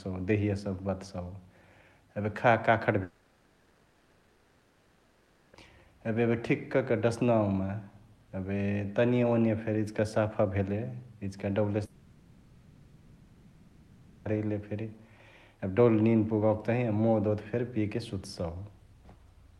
देहिया सभ बथसउ, एबे खा काखट । एबे ठिकक्क डसनावामा एबे तनिया ओनिया फेरी इचिका साफा भेले इचिका डौलेसे हरैले फेरी एबे डौल निंन पुगओके तहिया मोदओद फेरी पिके सुतसउ ।